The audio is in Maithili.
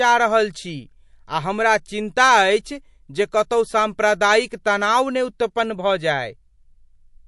जा रहल छी आ हमरा चिन्ता अछि जे कतहु साम्प्रदायिक तनाव ने उत्पन्न भऽ जाइ।